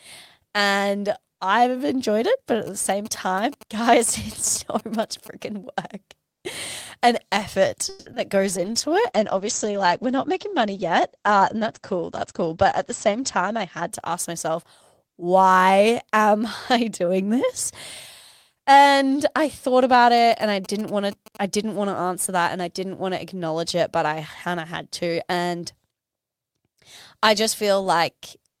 And I've enjoyed it, but at the same time, guys, it's so much freaking work. an effort that goes into it. And obviously, like, we're not making money yet. Uh, and that's cool. That's cool. But at the same time, I had to ask myself, why am I doing this? And I thought about it and I didn't want to. I didn't want to answer that and I didn't want to acknowledge it, but I kind of had to. And I just feel like